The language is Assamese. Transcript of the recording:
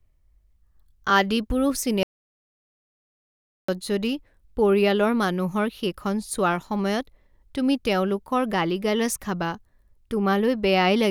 আদিপুৰুষ' চিনেমাখনৰ পিছত যদি পৰিয়ালৰ মানুহৰ সেইখন চোৱাৰ সময়ত তুমি তেওঁলোকৰ গালি গালাজ খাবা। তোমালৈ বেয়াই